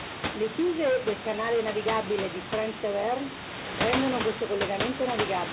Le chiuse del canale navigabile di Trent-Severn rendono questo collegamento navigabile.